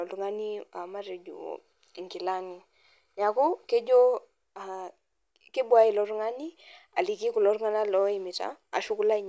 oltungani matejo inkilani neeku kebuaya ilo tungani aliki kulo tungana laimita ashu kulo